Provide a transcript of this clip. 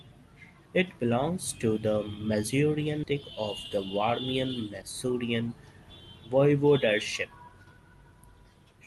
It belongs to the Masurian District of the Warmian-Masurian Voivodeship.